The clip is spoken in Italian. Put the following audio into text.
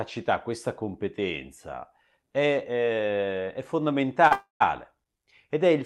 capacità, questa competenza è, è, eh, è fondamentale ed è il